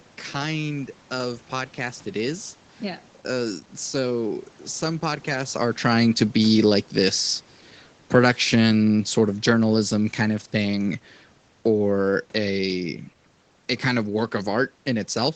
kind of podcast it is. Yeah. Uh, so some podcasts are trying to be like this production sort of journalism kind of thing or a a kind of work of art in itself.